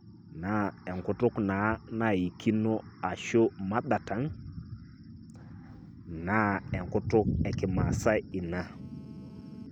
naa enkutuk naa naikino ashu mother tongue naa enkutuk ekimaasae ina